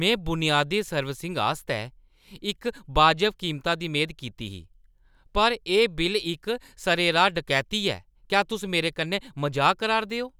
में बुनयादी सर्विसिंग आस्तै इक वाजब कीमता दी मेद कीती ही, पर एह् बिल्ल इक सरेराह् डकैती ऐ! क्या तुस मेरे कन्नै मजाक करा'रदे ओ?